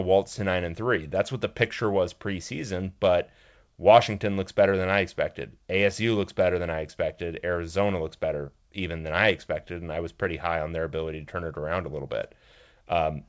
waltz to nine and three. That's what the picture was preseason, but Washington looks better than I expected. ASU looks better than I expected. Arizona looks better even than I expected, and I was pretty high on their ability to turn it around a little bit. Um,